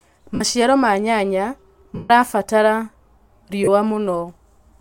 Maciaro ma nyanya marabatara riũa mũno.